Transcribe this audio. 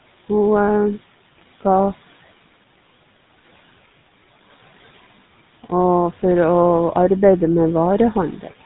Hun skal og for å arbeide med varehandel.